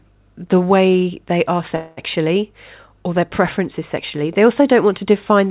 the way they are sexually or their preferences sexually. They also don't want to define